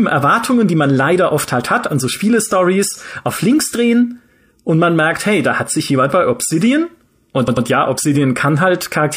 Erwartungen, die man leider oft halt hat an so Spiele-Stories, auf links drehen und man merkt, hey, da hat sich jemand bei Obsidian und ja, Obsidian kann halt